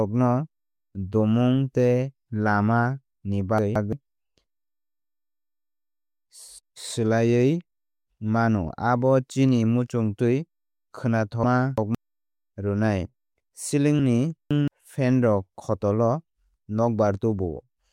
no domung tei lama ni bagwi swlaiwi mano abo nini muchungtwi khwnathokma rwnai. Silingni fanrok khotol o nokbar tubuo